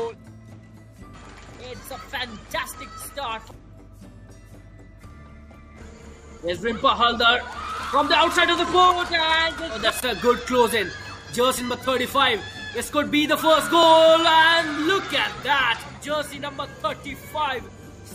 It's a fantastic start. There's Rimpa Halder from the outside of the court and... Oh, that's a good close-in. Jersey number 35 this could be the first goal, and look at that! Jersey number 35,